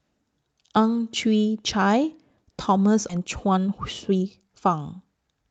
Ang Chwee Chai Thomas and Chuang Hsueh Fang